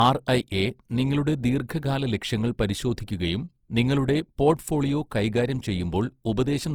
RIA നിങ്ങളുടെ ദീർഘകാല ലക്ഷ്യങ്ങൾ പരിശോധിക്കുകയും, നിങ്ങളുടെ പോട്ട്ഫോളിയോ കൈകാര്യം ചെയ്യുമ്പോൾ ഉപദേശം